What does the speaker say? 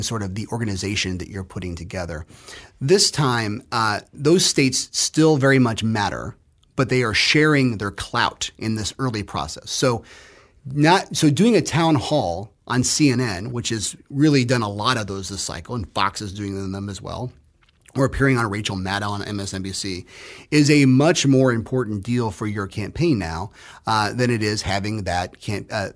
sort of the organization that you're putting together. This time, uh, those states still very much matter but they are sharing their clout in this early process. So not so doing a town hall on CNN, which has really done a lot of those this cycle, and Fox is doing them as well, or appearing on Rachel Maddow on MSNBC, is a much more important deal for your campaign now uh, than it is having that camp, uh,